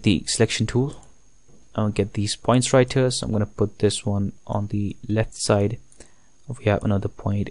the selection tool and get these points right here so I'm gonna put this one on the left side we have another point